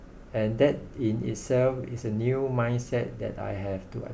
and that in itself is a new mindset that I have to